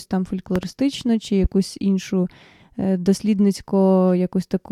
там фольклористичну, чи якусь іншу е, дослідницько, якусь